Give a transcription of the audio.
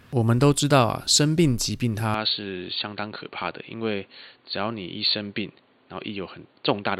我们都知道啊，生病疾病它是相当可怕的，因为只要你一生病，然后一有很重大